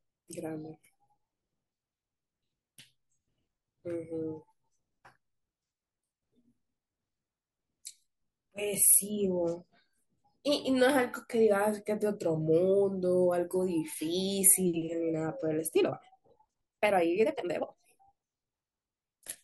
Drama. Ujú. Pues sí, vos. Y, y no es algo que digas que es de otro mundo, algo difícil, ni nada por el estilo, va. Pero ahí depende, de vos.